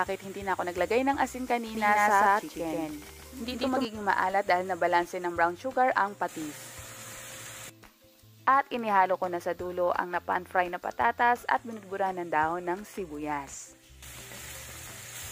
bakit hindi na ako naglagay ng asin kanina sa chicken. Hindi ito magiging maalat dahil nabalanse ng brown sugar ang patis. At inihalo ko na sa dulo ang napan-fry na patatas at binudburan ng dahon ng sibuyas.